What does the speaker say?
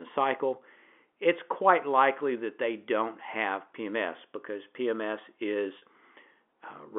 the cycle, it's quite likely that they don't have PMS because PMS is uh,